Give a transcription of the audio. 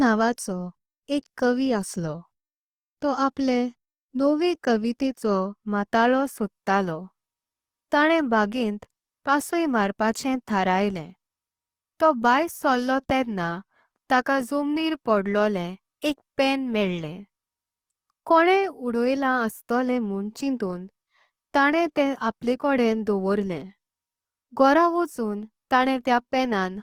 नांवाचो एक कवी असलो तो आपले नवे कवितेचो। मतलो सोडतलो ताणें भगेंट पावसय मारपाचे ठराइलें। तो बाहेर सोडलो तेदना ताका झमणीं पडोलें एक पेन मल्ले। कोणें उदोईलें असतले म्हों चितूंताणें तें आपलेंकडेन दोवलें। घोरां वचून ताणें तेया पेनान